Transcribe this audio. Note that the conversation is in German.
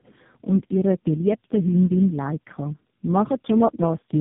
und ihrer geliebten Hündin Laika. Macht schon mal die Nasentüchli